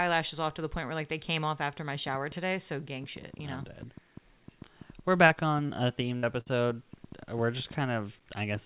eyelashes off to the point where like they came off after my shower today, so gang shit, you know. I'm dead. We're back on a themed episode. We're just kind of, I guess, doing